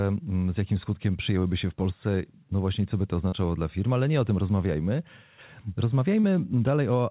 mm, z jakim skutkiem przyjęłyby się w Polsce, no właśnie, co by to oznaczało dla firm, ale nie o tym rozmawiajmy. Rozmawiajmy dalej o